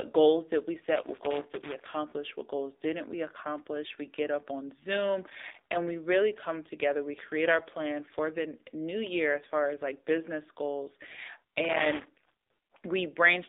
goals did we set? What goals did we accomplish? What goals didn't we accomplish? We get up on Zoom and we really come together. We create our plan for the new year as far as like business goals. And we brainstorm